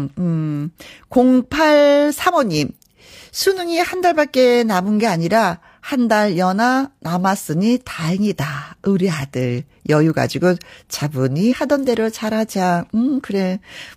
음, 0835님, 수능이 한 달밖에 남은 게 아니라 한 달 연하 남았으니 다행이다. 우리 아들. 여유 가지고 차분히 하던 대로 잘하자. 음, 그래.